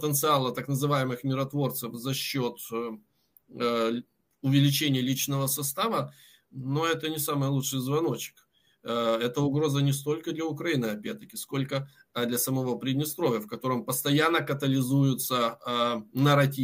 потенциала так называемых миротворцев за счет э, э увеличения личного состава, но это не самый лучший звоночек. Э, это угроза не столько для Украины, опять-таки, сколько э, для самого Приднестровья, в котором постоянно катализуются э, нарративы,